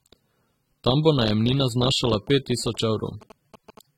Tam bo najemnina znašala pet tisoč evrov.